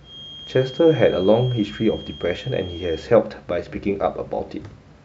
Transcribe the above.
Chester had a long history of depression and he has helped by speaking up about it